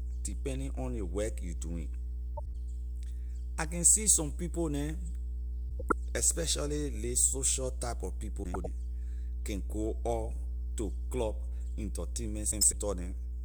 depending on ley work you doing I can see some people neh especially ley social type of people neh can go out to club entertainment center neh